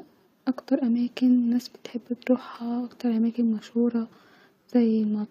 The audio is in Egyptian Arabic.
-اكتر الاماكن الناس بتحب تروحها-اماكن مشهوره زي